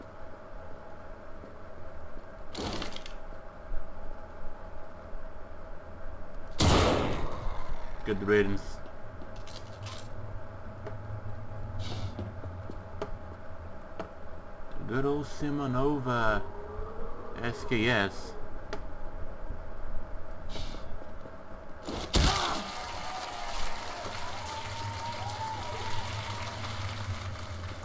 Good riddance. Good old Simonova SKS.